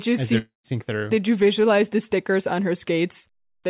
you see? racing through. Did you visualize the stickers on her skates? They